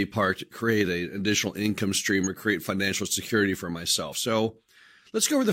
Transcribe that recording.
park to create an additional income stream or create financial security for myself? So let's go over the